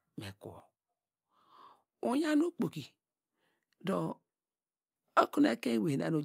me ku wo, uyan okpoki dor, okunu ekein ewey nu